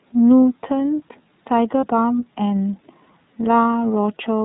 Nutren Tigerbalm and La Roche